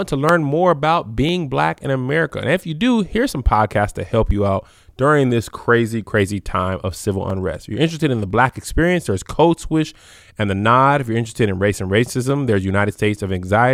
to learn more about being black in America. And if you do, here's some podcasts to help you out during this crazy, crazy time of civil unrest. If you're interested in the black experience, there's Code Switch and The Nod. If you're interested in race and racism, there's United States of Anxiety